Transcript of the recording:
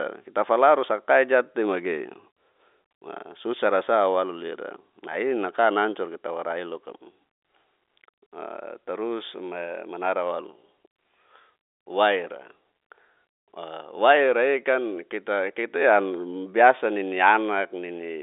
tafalaru ta saka kai jat'tei magei susarasa walu lira. nai naka nancur kita wara il'loka tarus me manara walu waira, waira i'kan kita yang bisa nini anak nini